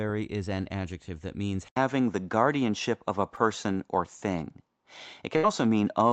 is an adjective that means having the guardianship of a person or thing. It can also mean of or